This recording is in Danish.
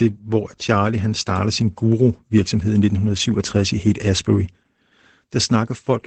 til hvor Charlie han starter sin guru-virksomhed i 1967 i Heat Asbury, der snakker folk